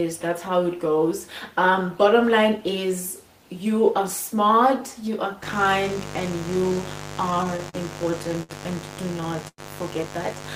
is that's how it goes um, bottom line is you are smart you are kind and you are important and do not forget that i love